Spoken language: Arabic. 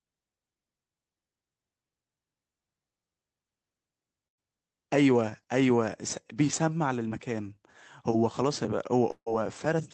ايوه ايوه س- بيسمع للمكان هو خلاص بقى هو هو فرس